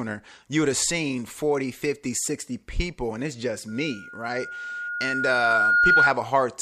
sooner, you would have seen 40, 50, 60 people, and it's just me, right? And uh, people have a hard